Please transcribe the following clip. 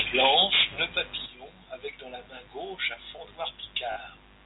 blanche, nœud papillon, avec dans la main gauche un fendoir picard.